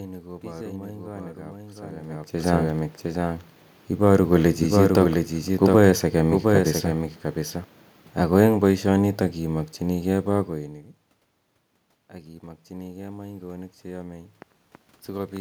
Pichaini koboru moingonikab segemik chechang, iboru kole chichito koboe segemik kabisa ako eng boisionito imokchinikei bakoinik ii ak imokchinikei moingonik che yome sikobit